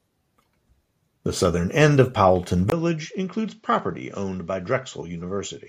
The southern end of Powelton Village includes property owned by Drexel University.